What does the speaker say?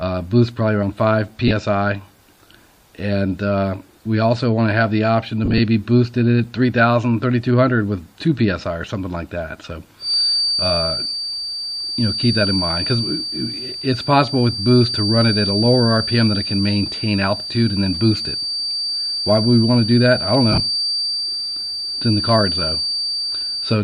Uh, boost probably around 5 psi. And uh, we also want to have the option to maybe boost it at 3,000, 3,200 with 2 psi or something like that. So, uh, you know, keep that in mind because it's possible with boost to run it at a lower RPM that it can maintain altitude and then boost it. Why would we want to do that? I don't know. It's in the cards though. So